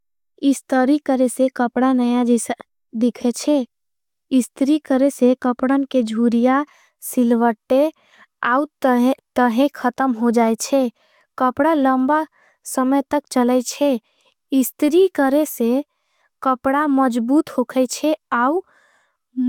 इस्तरी करे से कपड़ा नया जीसा दिखेचे इस्तरी करे। से कपड़ान के जुरिया सिल्वटे आओ तहें खतम हो। जायेचे कपड़ा लंबा समय तक चलेचे इस्तरी करे से। कपड़ा मजबूत हो खैचे आओ